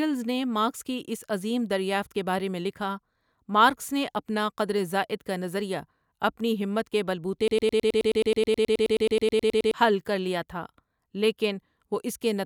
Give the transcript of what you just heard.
angles نے Marx کی اس عظیم دریافت کے بارے میں لکھا، مارکس نے اپنا قدر زائد کا نظریہ اپنی ہمت کے بل بوتے حل کر لیا تھا لیکن وہ اس کے